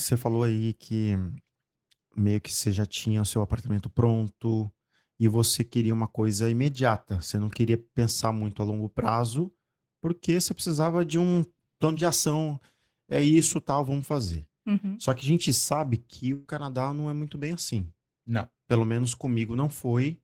falou aí que meio que você já tinha o seu apartamento pronto e você queria uma coisa imediata. Você não queria pensar muito a longo prazo, porque você precisava de um plano de ação. É isso, tal, vamos fazer. Uhum. Só que a gente sabe que o Canadá não é muito bem assim. Não. Pelo menos comigo não foi.